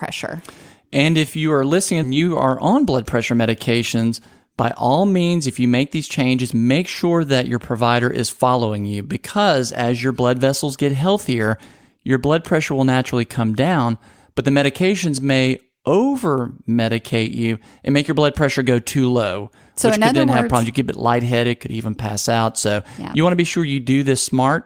pressure. And if you are listening and you are on blood pressure medications, by all means, if you make these changes, make sure that your provider is following you because as your blood vessels get healthier, your blood pressure will naturally come down, but the medications may over medicate you and make your blood pressure go too low, so which could then words, have problems. You get a bit lightheaded, could even pass out. So yeah. you want to be sure you do this smart